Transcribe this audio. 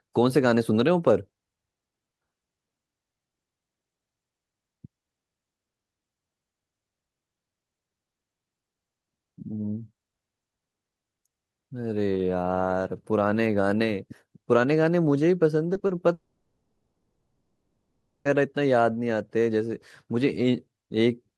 कौन से गाने सुन रहे हो पर हम्म, अरे यार पुराने गाने पुराने गाने मुझे ही पसंद है पर पता वगैरह इतना याद नहीं आते जैसे मुझे ए, एक